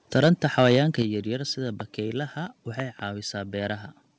Taranta xayawaanka yaryar sida bakaylaha waxay caawisaa beeraha.